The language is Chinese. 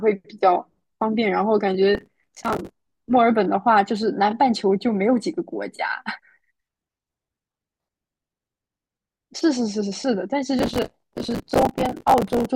会比较方便，然后感觉像墨尔本的话，就是南半球就没有几个国家，是是是是是的，但是就是就是周边澳洲